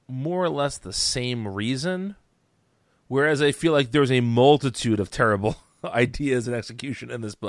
more or less the same reason. Whereas I feel like there's a multitude of terrible ideas and execution in this